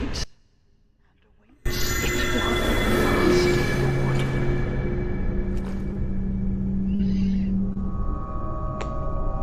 awaits its last reward.